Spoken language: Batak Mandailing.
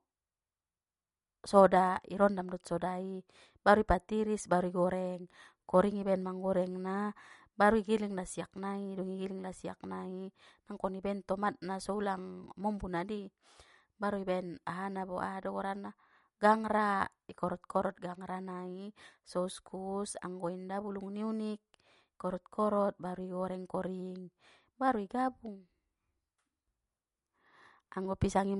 soda i rondam dot soda i, baru ipatiris baru igoreng, koring ibaen manggoreng na, baru igiling laisak nai, dung i giling lasiak nai nangkon iaben tomatna so ulang mombun adi, baru ibaen ahana bo ahado golarna, gangra i korot korot gangra nai so uskus anggo inda bulung ni unik, korot koroot baru igoreng koring baru gabung. Anggo pisang i